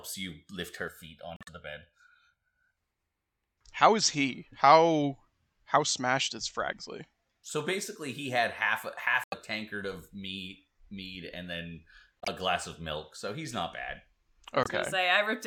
you lift her feet onto the bed. How is he? How how smashed is Fragsley? So basically, he had half a, half tankard of meat, mead, and then a glass of milk. So he's not bad. Okay. I was say I ripped